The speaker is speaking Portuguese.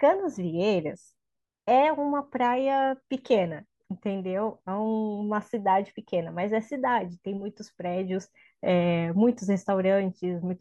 Canasvieiras É uma praia pequena, entendeu? É um- uma cidade pequena, mas é cidade, tem muitos prédios, é, muitos restaurantes, muitos